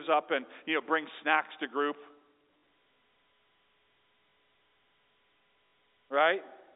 up and, you know, brings snacks to group. Right?